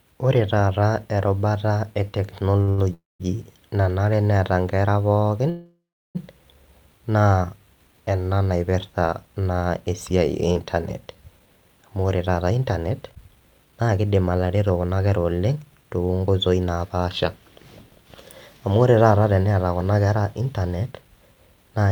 kore taata erubata e teknologi nanere neata nkera pookin naa enaa naipirta naa siai ee internet amu ore taata internet naa keidim atereto kuna kera oleng tonkoitoi napaasha amu oree taata teneata kuna kera internet naa